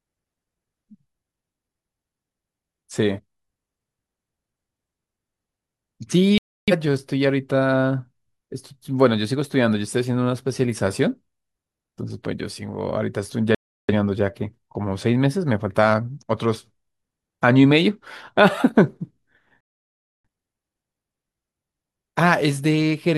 Sí. Sí, yo estoy ahorita, estu- bueno, yo sigo estudiando, yo estoy haciendo una especialización Entonces, pues yo sigo, ahorita estu- ya estudiando ya que como seis meses, me falta otros año y medio. Ah, es de